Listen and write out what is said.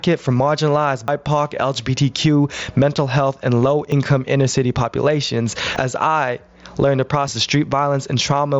for marginalized BIPOC, LGBTQ, mental health, and low income inner city populations, as I learned to process the street violence and trauma